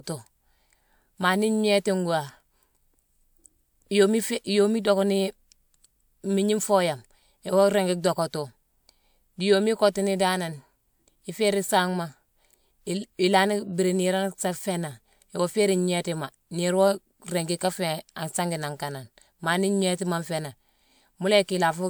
Maa nii ngnééti ngwaa, yooma iféé-yoomi idocka nii mmiigne nfoye yame iwoo ringi dhockatu. Dii yoomi ikottu ni danane iféérine sanghmai-i-ilanni biri niirone saa féé nangh iwoo féérine ngnéétima. Niir woo ringi ka féé an sangi nangh kanane. Maa nii ngnéétima nféé nangh, mu la yick ila fuu